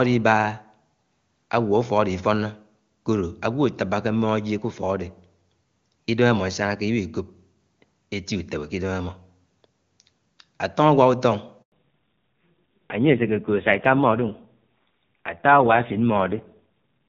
álíbãhã àguõ ùfọk adé ifónnõ, kóló agwõ àfabáké m̃moñg ajie ke ùfọk adé, ìdém amo isánáke, ìwí-íkòp etiè ùtéueé ke idem̃ amó. Àtóng ánwák ùtó añyé eséné ekoõd ésáiká mmódé, àtá uwáafíd mmódé,